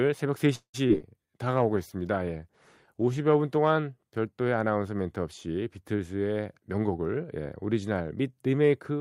새벽 3시 다가오고 있습니다. 예. 50여 분 동안 별도의 아나운서 멘트 없이 비틀스의 명곡을 예, 오리지널 및 리메이크